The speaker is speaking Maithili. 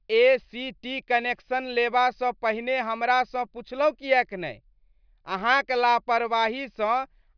ए.सी.टी कनेक्शन लेबासँ पहिने हमरासँ पुछलहुँ किएक नहि ? अहाँक लापरवाहिसँ